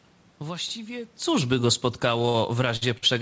"Właściwie, cóż by go spotkało, w razie przegranej, oprócz